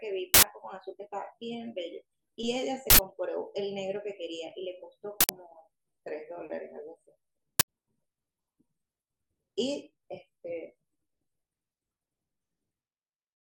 que vi blanco con azul que estaba bien bello. Y ella se compró el negro que quería y le costó como 3 dólares, algo así. Y, este,